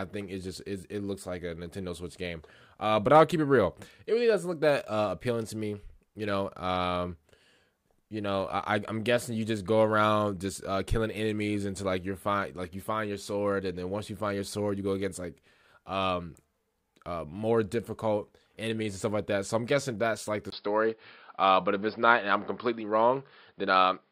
think it just it's, it looks like a Nintendo Switch game. Uh, but I'll keep it real. It really doesn't look that uh, appealing to me. You know, um, you know, I, I'm guessing you just go around just uh, killing enemies until like you're fine, like you find your sword, and then once you find your sword, you go against like um uh, more difficult enemies and stuff like that. So I'm guessing that's like the story. Uh, but if it's not, and I'm completely wrong, then uh,